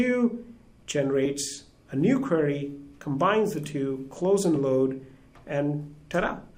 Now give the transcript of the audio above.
two generates a new query, combines the two, close and load, and ta-da,